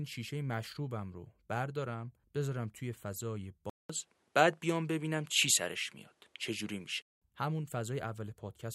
شیشه مشروبم رو بردارم بذارم توی فضای باز بعد بیام ببینم چی سرش میاد چجوری میشه همون فضای اول پادکست